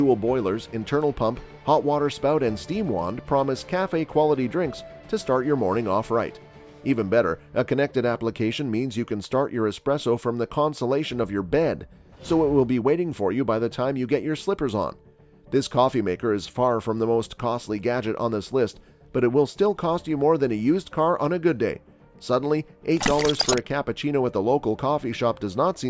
dual boilers, internal pump, hot water spout, and steam wand promise cafe-quality drinks to start your morning off right. Even better, a connected application means you can start your espresso from the consolation of your bed, so it will be waiting for you by the time you get your slippers on. This coffee maker is far from the most costly gadget on this list, but it will still cost you more than a used car on a good day. Suddenly, $8 for a cappuccino at the local coffee shop does not seem